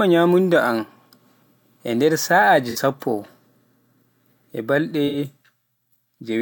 nyamunda e nder sa'aji sappo e balɗe jeewe